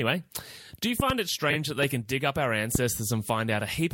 Anyway, do you find it strange that they can dig up our ancestors and find out a heap of